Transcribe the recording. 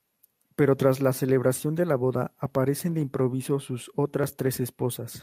Pero tras la celebración de la boda, aparecen de improviso sus otras tres esposas.